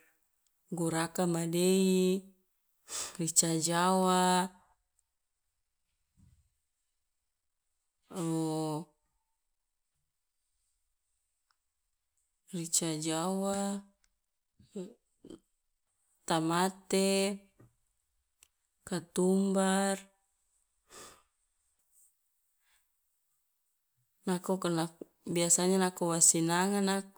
guraka madei rica jawa, rica jawa, tamate, katumbar, nakoka nak- biasanya nako wa sinanga nak-